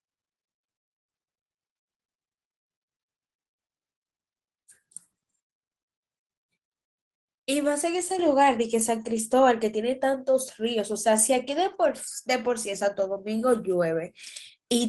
Y más en ese lugar, de que San Cristóbal, que tiene tantos ríos, o sea, si aquí de por, de por sí en Santo Domingo llueve y